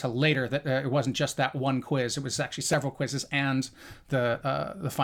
later that uh, it wasn't just that one quiz; it was actually several quizzes and the uh, the